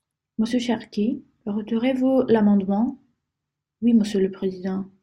Monsieur Cherki, retirez-vous l’amendement ? Oui, monsieur le président.